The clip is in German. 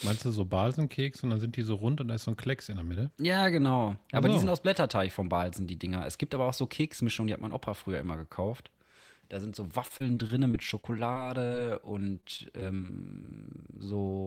Meinst du so Balsenkeks und dann sind die so rund und da ist so ein Klecks in der Mitte? Ja, genau. Aber also. die sind aus Blätterteig vom Balsen, die Dinger. Es gibt aber auch so Keksmischungen, die hat mein Opa früher immer gekauft. Da sind so Waffeln drinne mit Schokolade und ähm, so,